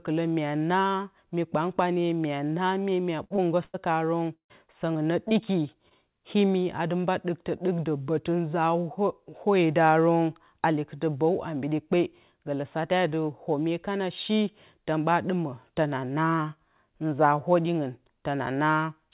gǝkɨlǝ mye na mi kpankpane ye naa mye mya ɓǝngǝsǝkarǝn sǝngɨn nǝ ɗiki imi a dɨ mba ɗiktǝ ɗiki bǝtɨ nza whǝdarǝn a likɨti bǝw ambiɗi kpe gǝlǝ sate atɨ oomye kana shi tǝnɓa ɗɨmǝ tɨna naa nzaa whǝdingɨn tɨna